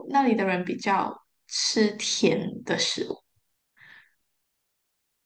那里的人比较吃甜的食物。